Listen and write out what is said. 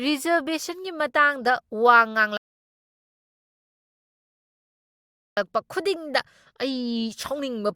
ꯔꯤꯖꯔꯕꯦꯁꯟꯒꯤ ꯃꯇꯥꯡꯗ ꯋꯥ ꯉꯥꯡꯂꯛꯄ ꯈꯨꯗꯤꯡꯗ ꯑꯩ ꯁꯥꯎꯅꯤꯡꯕ